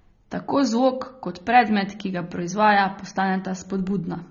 Tako zvok kot predmet, ki ga proizvaja, postaneta spodbudna.